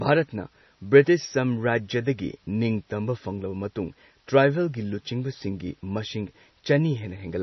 ꯚꯥꯔꯠꯅ ꯕ꯭ꯔꯤꯇꯤꯁ ꯁꯥꯝꯔꯥꯖ꯭ꯌꯗꯒꯤ ꯅꯤꯡꯇꯝꯕ ꯐꯪꯂꯕ ꯃꯇꯨꯡ ꯇ꯭ꯔꯥꯏꯕꯦꯜꯒꯤ ꯂꯨꯆꯤꯡꯕꯁꯤꯡꯒꯤ ꯃꯁꯤꯡ ꯆꯅꯤ ꯍꯦꯟꯅ